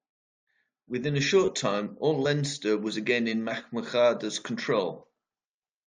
Within a short time, all Leinster was again in Mac Murchada's control.